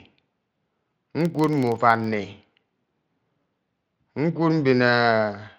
nkuud mme ufan nni, nkuud mbun